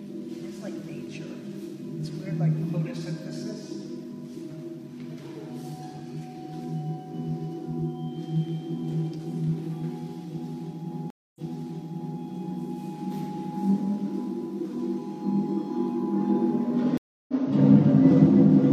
like nature. It's weird, like photosynthesis.